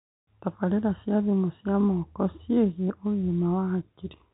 Tabarĩra cia thimũ cia moko-inĩ ciĩgie ũgima wa hakiri